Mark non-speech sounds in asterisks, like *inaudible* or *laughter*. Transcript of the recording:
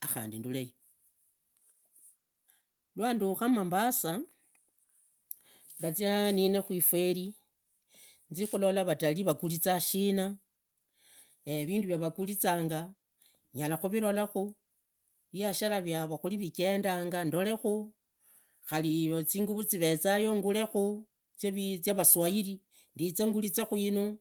akhandi nduleyo. Lwadukha mambasa nduzia nine kuferi, ndazia ndole vatalii vaguriza shina, *hesitation* vindu vya vagurizanga nyala khuvirovakhu, viashara vyaro khuri vijendanga ndolekhu khari zinguvu zivezayo ngulekhu, zia vaswahili, ndize ngurize khu yinu